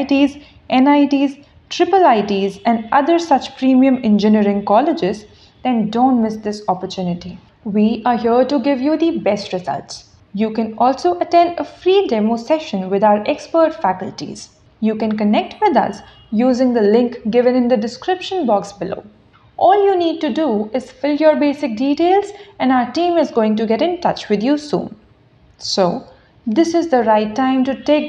IITs, NITs, triple ITs and other such premium engineering colleges, then don't miss this opportunity. We are here to give you the best results. You can also attend a free demo session with our expert faculties. You can connect with us using the link given in the description box below. All you need to do is fill your basic details and our team is going to get in touch with you soon. So, this is the right time to take